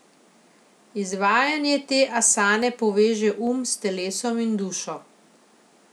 Izvajanje te asane poveže um s telesom in dušo.